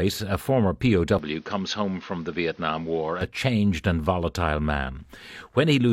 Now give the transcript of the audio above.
a former POW, comes home from the Vietnam War a changed and volatile man. When he